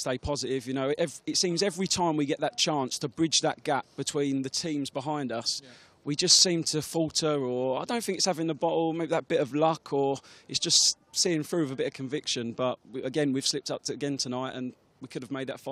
stay positive. You know, it, it, seems every time we get that chance to bridge that gap between the teams behind us, yeah we just seem to falter, or I don't think it's having the bottle, maybe that bit of luck, or it's just seeing through with a bit of conviction. But we, again, we've slipped up to, again tonight, and we could have made that five